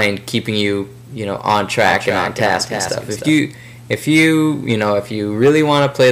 keeping you you know on track and on task and stuff if you if you you know if you really want to play